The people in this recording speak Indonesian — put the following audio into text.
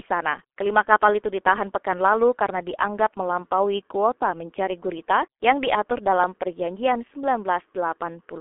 sana. Kelima kapal itu ditahan pekan lalu karena dianggap melampaui kuota mencari gurita yang diatur dalam perjanjian 1988.